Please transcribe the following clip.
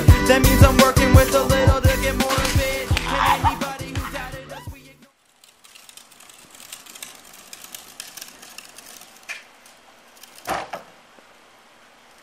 That means I'm